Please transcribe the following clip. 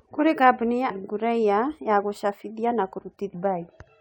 kũrĩ kambuni ya Al-Ghurair Printing and Publishing Dubai.